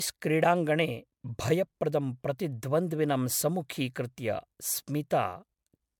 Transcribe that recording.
क्रीडाङ्गणे भयप्रदं प्रतिद्वन्द्विनं सम्मुखीकृत्य स्मिता